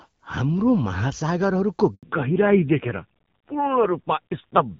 हाम्रो महासागरहरूको गहिराइ देखेर पूर्ण रूपमा स्तब्ध